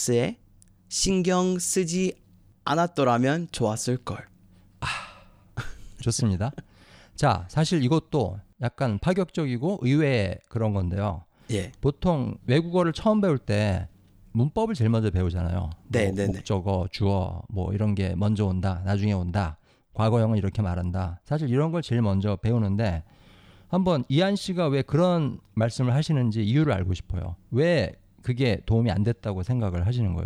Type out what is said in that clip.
신경 쓰지 않았더라면 좋았을 걸. 아, 좋습니다. 자, 사실 이것도 약간 파격적이고 의외의 그런 건데요. 예. 보통 외국어를 처음 배울 때 문법을 제일 먼저 배우잖아요. 네, 뭐 네, 네, 네. 목적어, 주어, 뭐 이런 게 먼저 온다, 나중에 온다. 과거형은 이렇게 말한다. 사실 이런 걸 제일 먼저 배우는데 한번 이한 씨가 왜 그런 말씀을 하시는지 이유를 알고 싶어요. 왜 그게 도움이 안 됐다고 생각을 하시는 거예요?